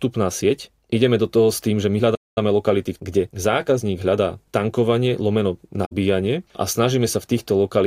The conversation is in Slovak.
dostupná sieť ideme do toho s tým, že my hľadáme lokality, kde zákazník hľadá tankovanie, lomeno nabíjanie a snažíme sa v týchto